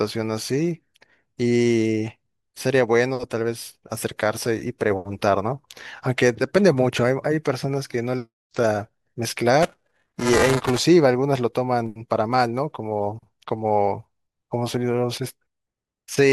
situación así y sería bueno tal vez acercarse y preguntar, ¿no? Aunque depende mucho, hay, hay personas que no les gusta mezclar y, e inclusive algunas lo toman para mal, ¿no? Como, como como sonidos Sí,